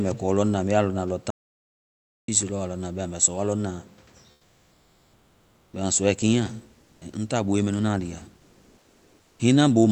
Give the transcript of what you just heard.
mɗ kɔ lɔŋnda, me aa lɔŋnda leŋpiisi lɔ wa lɔŋna. Bɛma mɛ sɔ wa lɔŋna. Bɛma sɔɛ kinya. Ŋ ta boe mɛ nu. Hiŋi na boo